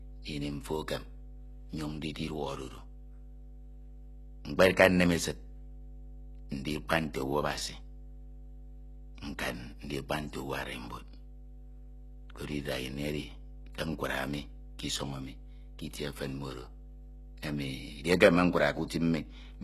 ini mfo ekem nyon di diduok odudu. Mkpeka nnem esid, ndika nte owu Abasi nkan ndikpa nte owu urimbud. Koro idirianyin edi ke nkura mi ke isọñ emi ke itie eyun mmodo emi edieke nkwak me nkurake utim mi